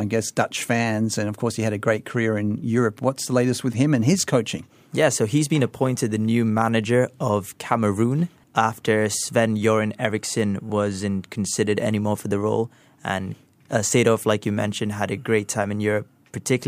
guess, Dutch fans, and of course, he had a great career in Europe. What's the latest with him and his coaching? Yeah, so he's been appointed the new manager of Cameroon after Sven Göran Eriksson wasn't considered anymore for the role. And uh, like you mentioned, had a great time in Europe, particularly